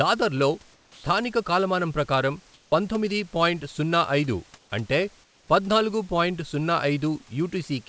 దాదర్లో స్థానిక కాలమానం ప్రకారం పంతొమ్మిది పాయింట్ సున్నా ఐదు అంటే పద్నాలుగు పాయింట్ సున్నా ఐదు యూటిసికి